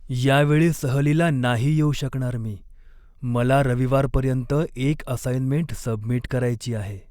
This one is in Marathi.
यावेळी सहलीला नाही येऊ शकणार मी. मला रविवारपर्यंत एक असाईनमेंट सबमिट करायची आहे.